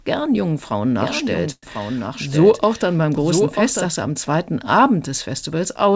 gern jungen Frauen nachstellt. So auch dann beim großen Fest, das er am zweiten Abend des Festivals